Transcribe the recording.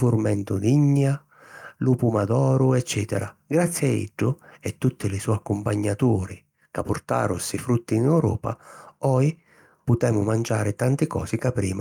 furmentu d’innia, lu pumadoru, eccètera. Grazi a iddu e tutti li so' accumpagnaturi ca purtaru ssi frutti in Europa, oji putemu manciari tanti cosi ca prima